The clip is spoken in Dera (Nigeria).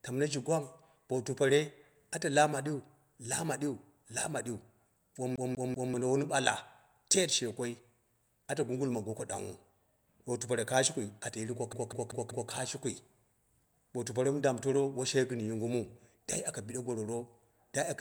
tamno ji gwang bo wu tupre ata laama ɗiu, laama ɗiu laama ɗiu, wom mondo wun ɓala teet she koi ata gungulma goko dangnghu bo wu tupere kashaka ata yirko kashakai, bo wu tupere dan toro wosi she gin yumgumu dai aka biɗe gororo dai aka